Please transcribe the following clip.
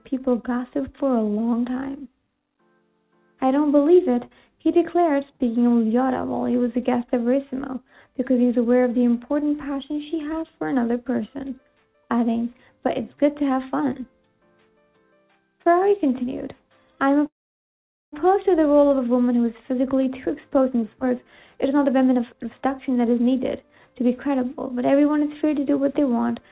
people gossip for a long time. I don't believe it, he declared, speaking of Leotta while he was a guest of Risimo, because he is aware of the important passion she has for another person, adding, but it's good to have fun. Ferrari continued, I am opposed to the role of a woman who is physically too exposed in this work. It is not the venom of seduction that is needed to be credible, but everyone is free to do what they want.